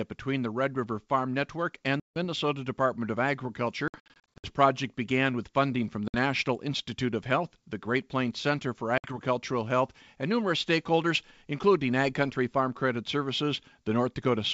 between the Red River Farm Network and Minnesota Department of Agriculture. This project began with funding from the National Institute of Health, the Great Plains Center for Agricultural Health, and numerous stakeholders, including Ag Country Farm Credit Services, the North Dakota